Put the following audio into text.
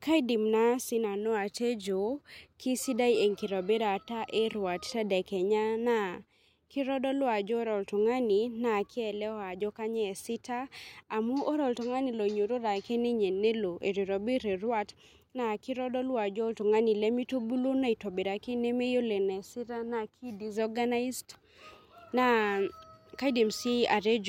kaidim naa sinanu atejo kisidai enkitobirata eruat tadekenya naa kitodolu ajo ore oltungani naa kielewa ajo kainyioo eesita amu ore oltungani loinyiototo ake ninye nelo eitu itobir eruat naa kitodolu ajo oltungani lemitubuluno aitobiraki nemeyiolo eneesita naa kidisorganised naa kaidim sii atejo